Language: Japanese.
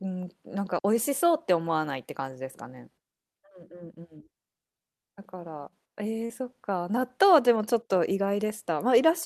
うん、なんか美味しそうって思わないって感じですかね。うんうんうん。だから、えー、そっか。納豆はでもちょっと意外でした。まあ、いらっし